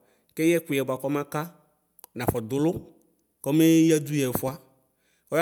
kɛyɛ ɛkʋyɛ kɔmaka nafɔ dʋlʋ kɔme yadʋ yɛ ʋfʋa ɔyaxa